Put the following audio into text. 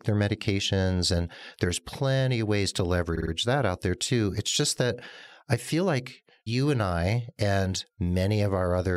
their medications. And there's plenty of ways to leverage that out there too. It's just that I feel like you and I and many of our other